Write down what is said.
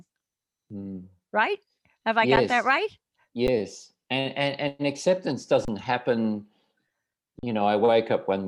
Mm. Right? Have I yes. got that right? Yes. And, and, and acceptance doesn't happen, you know, I wake up one